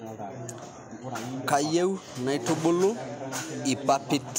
Kayieu naitubulu lpapit